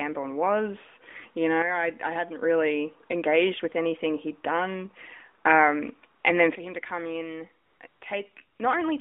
Gambon was. You know, I, I hadn't really engaged with anything he'd done. Um, and then for him to come in, take not only